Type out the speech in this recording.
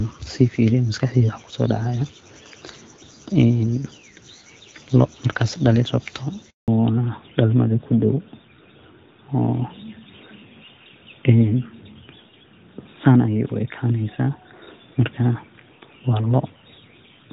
sii firiyo maskaxdeyda waxa kuso dhacaya in loo markas dhali rabto oo na dhalmaadi kudhow en San ayay u ekaneysa marka waa loo